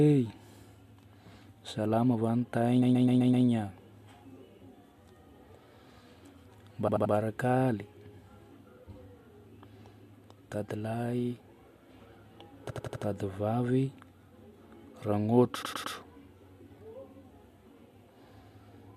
e, salama va ny tegna, mbarakaly, dadilahy, dadivavy, ranôtro,